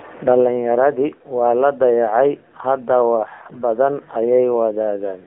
Dhalinyaradii waa la dayacay. Hadda wax badan ayay wadaagaan.